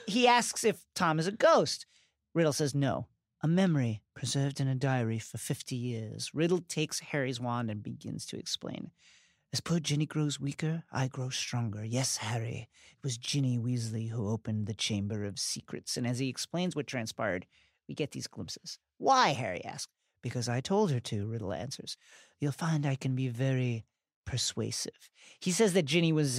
he asks if Tom is a ghost. Riddle says no, a memory preserved in a diary for 50 years. Riddle takes Harry's wand and begins to explain. As poor Ginny grows weaker, I grow stronger. Yes, Harry, it was Ginny Weasley who opened the Chamber of Secrets. And as he explains what transpired, we get these glimpses. Why, Harry asks. Because I told her to, Riddle answers. You'll find I can be very persuasive. He says that Ginny was